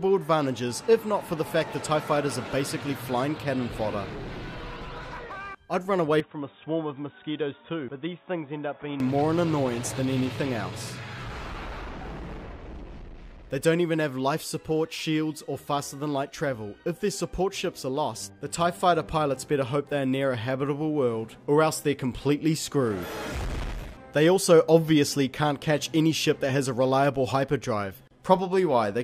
advantages if not for the fact the TIE fighters are basically flying cannon fodder. I'd run away from a swarm of mosquitoes too, but these things end up being more an annoyance than anything else. They don't even have life support, shields, or faster than light travel. If their support ships are lost, the TIE fighter pilots better hope they are near a habitable world, or else they're completely screwed. They also obviously can't catch any ship that has a reliable hyperdrive, probably why they